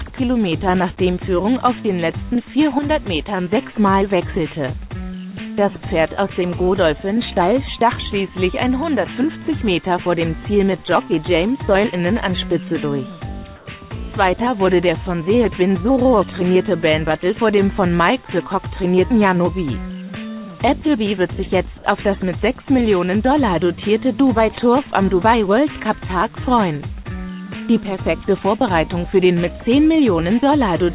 Kilometer nachdem Führung auf den letzten 400 Metern sechsmal wechselte. Das Pferd aus dem Godolphin-Stall stach schließlich 150 Meter vor dem Ziel mit Jockey James Doyle innen an Spitze durch. Zweiter wurde der von Seed Bin Soro trainierte Ben Battle vor dem von Mike de Lecoq trainierten Janobi. Appleby wird sich jetzt auf das mit 6 Millionen Dollar dotierte Dubai Turf am Dubai World Cup Tag freuen. Die perfekte Vorbereitung für den mit 10 Millionen Dollar